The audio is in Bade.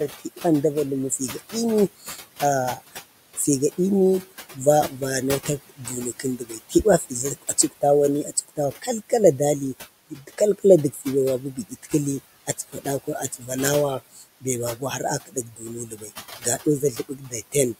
tiba əmda va jləmi fi gadi ni figadini vano kədə duno kəndəbai. yiba fiʒa achi uktawoni, achi uktawo kalkala dali, kalkala dək fibaba dək bə'yətkali achi va da ku, achi va lawa beba hara kədak dunilibai gadau ʒa jləbək daten,